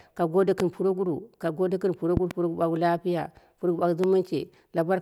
ka gode gɨn puroguruwu, ka gode gɨn pur oguruwu, puroguruwa ɓauwu lafiya, puroguruwu ɓak jumunshi la barka